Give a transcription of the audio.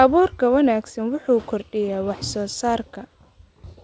Abuurka wanaagsan wuxuu kordhiyaa wax-soo-saarka.